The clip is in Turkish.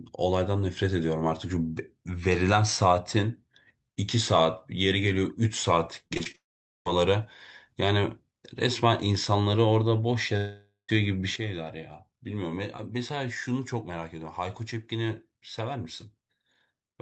olaydan nefret ediyorum artık. Şu be- verilen saatin 2 saat, yeri geliyor 3 saat gecikmede çıkmaları. Yani resmen insanları orada boş gibi bir şeyler ya. Bilmiyorum. Me- Mesela şunu çok merak ediyorum. Hayko Cepkin'i sever misin? Belki çok